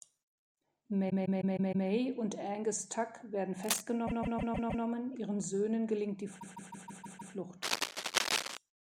Mae und Angus Tuck werden festgenommen, ihren Söhnen gelingt die Flucht.